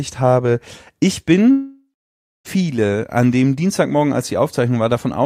habe. Ich bin, viele, an dem Dienstagmorgen, als die Aufzeichnung war, davon